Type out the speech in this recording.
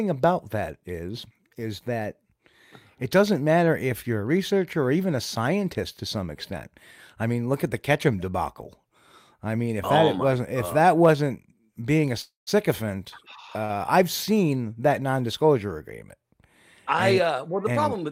about that is is that it doesn't matter if you're a researcher or even a scientist to some extent. I mean, look at the Ketchum debacle. I mean, if that oh wasn't God. if that wasn't being a sycophant, uh, I've seen that non-disclosure agreement. I and, uh, well, the and, problem with